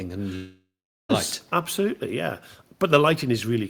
and light. Absolutely, yeah. But the lighting is really